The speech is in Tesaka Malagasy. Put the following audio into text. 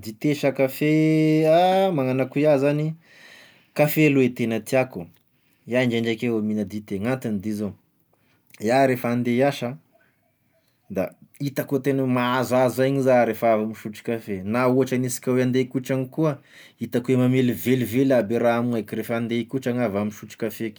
Dité sa kafé, ah magnano akone iaho zany kafe aloha e tena tiàko, iaho ndraindraiky avao mihigna dite, gn'antony de zao, iaho refa ande hiasa da hitako a tena mahazoazo aigny za refa avy misotro kafe, na ohatra hanisika hoe ande hikotragna koa ah hitako hoe mamelivelively aby raha ame aiko refa ande hikotrana ah avy nisotro kafe.